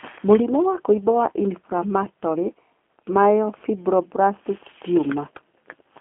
Mũrimũ wa kũimba wa inflammatory myofibroblastic tumor